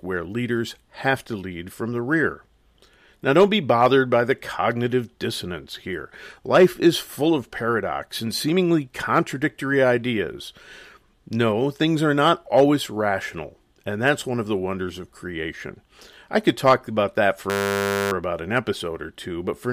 where leaders have to lead from the rear. Now, don't be bothered by the cognitive dissonance here. Life is full of paradox and seemingly contradictory ideas. No, things are not always rational, and that's one of the wonders of creation. I could talk about that for about an episode or two, but for